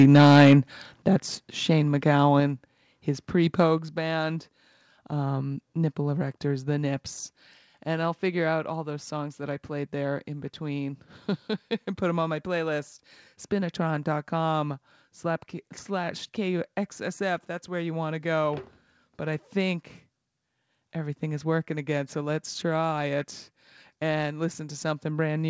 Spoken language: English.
That's Shane MacGowan, his pre Pogues band, um, Nipple Erectors, The Nips. And I'll figure out all those songs that I played there in between and put them on my playlist. Spinitron.com slash KXSF. That's where you want to go. But I think everything is working again, so let's try it and listen to something brand new